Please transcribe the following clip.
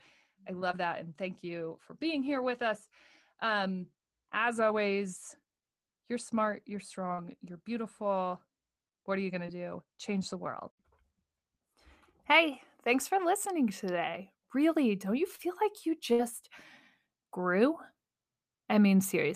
I mm-hmm. love that. And thank you for being here with us. Um, as always, you're smart, you're strong, you're beautiful. What are you going to do? Change the world. Hey, thanks for listening today. Really, don't you feel like you just grew? I mean,